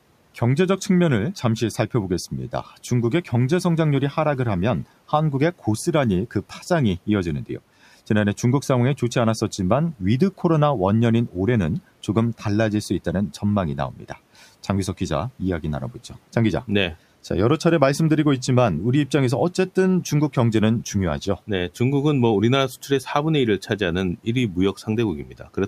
경제적 측면을 잠시 살펴보겠습니다. 중국의 경제 성장률이 하락을 하면 한국의 고스란히 그 파장이 이어지는데요. 지난해 중국 상황이 좋지 않았었지만 위드 코로나 원년인 올해는 조금 달라질 수 있다는 전망이 나옵니다. 장기석 기자 이야기 나눠보죠. 장 기자. 네. 자, 여러 차례 말씀드리고 있지만 우리 입장에서 어쨌든 중국 경제는 중요하죠. 네. 중국은 뭐 우리나라 수출의 4분의 1을 차지하는 1위 무역 상대국입니다. 그렇다